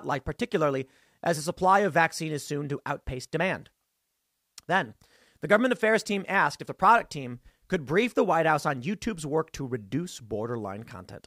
particularly as the supply of vaccine is soon to outpace demand. Then, the government affairs team asked if the product team could brief the White House on YouTube's work to reduce borderline content.